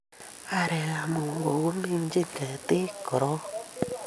Arekab mukunkok keminjin betit koron